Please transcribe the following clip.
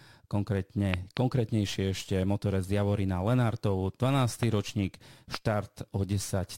konkrétne, konkrétnejšie ešte motorec Javorina Lenartov, 12. ročník, štart o 10.30,